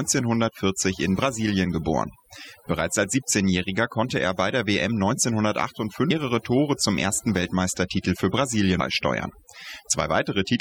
1940 in Brasilien geboren. Bereits als 17-Jähriger konnte er bei der WM 1958 mehrere Tore zum ersten Weltmeistertitel für Brasilien beisteuern. Zwei weitere Titel